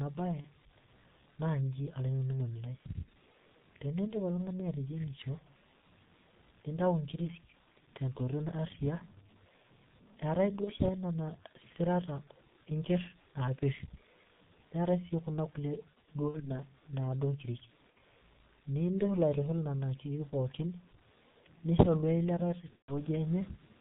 baye, naa inji olaininingoni lai, teniindip oltungani ateyiengisho, nintayu inkirik tenkoitoi aariyia, eetae duo oshiake niana sirata enkier naapir, neetae sii kunda kulie duo naado inkirik. Nintushul aitushul niana kirrik pookin, nisholu eilata tewoji enye,